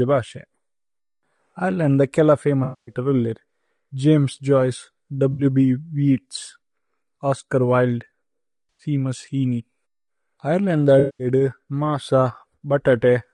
ബാശേ। Ireland അ കേല famous writer ഉലിര്। ജമേസ് ജോയ്ചേ, വ്। B. Yeats, Oscar Wilde, Seamus Heaney. Ireland അ ഏദു മാസ, ബതതേ,